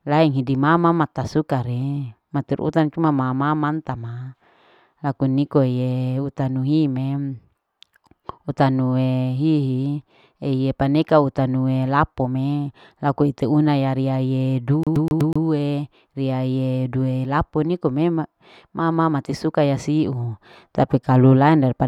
laeng hidi mama mata suka re. mater. mater urang cuma mama ma manta ma laku niko ye utanu hime utanue hihi eye paneka utanue lapo me aku ite una ya iae duhe riae duhe lapo niko mema mama mati suka ya siu tapi kalu iaeng daripada